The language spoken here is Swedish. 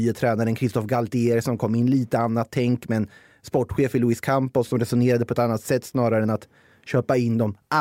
nye tränaren Christophe Galtier som kom in lite annat tänk med en sportchef i Luis Campos som resonerade på ett annat sätt snarare än att köpa in de